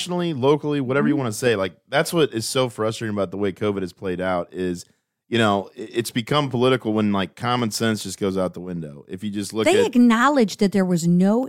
nationally, locally, whatever mm-hmm. you want to say. Like, that's what is so frustrating about the way COVID has played out is – you know, it's become political when like common sense just goes out the window. If you just look They at, acknowledged that there was no